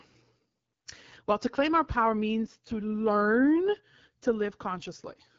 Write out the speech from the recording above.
Well, to claim our power means to learn to live consciously,